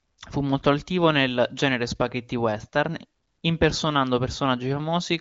Fu molto attivo nel genere Spaghetti western, impersonando personaggi famosi